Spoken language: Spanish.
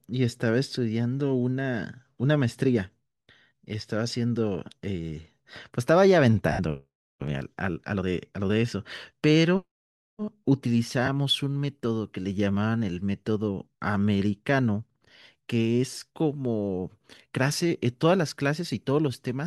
y estaba estudiando una, una maestría. Estaba haciendo, eh, pues estaba ya aventando eh, al- al- a, lo de, a lo de eso, pero utilizamos un método que le llamaban el método americano, que es como clase, eh, todas las clases y todos los temas